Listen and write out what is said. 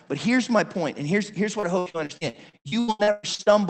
But here's my point, and here's, here's what I hope you understand you will never stumble